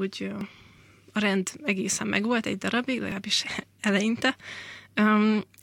úgy a rend egészen megvolt egy darabig, legalábbis eleinte,